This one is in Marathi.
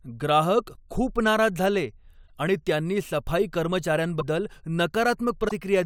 ग्राहक खूप नाराज झाले आणि त्यांनी सफाई कर्मचार्यांबद्दल नकारात्मक प्रतिक्रिया